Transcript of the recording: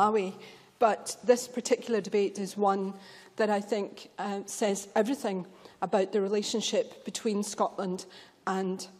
Malawi, but this particular debate is one that I think uh, says everything about the relationship between Scotland and